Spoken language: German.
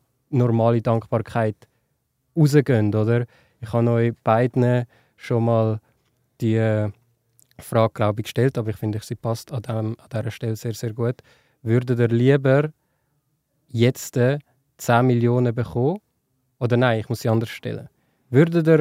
normale Dankbarkeit rausgehen, oder? Ich habe euch beiden schon mal die äh, Frage, glaube ich, gestellt, aber ich finde, sie passt an, dem, an dieser Stelle sehr, sehr gut. Würde ihr lieber jetzt äh, 10 Millionen bekommen? Oder nein, ich muss sie anders stellen. Würde ihr